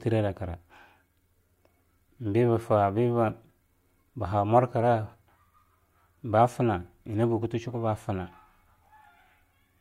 a dakra bafuna, bebahmwar kra bafna, nyinabo chukbafna